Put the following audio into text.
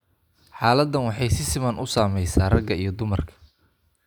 Xaaladdan waxay si siman u saamaysaa ragga iyo dumarka.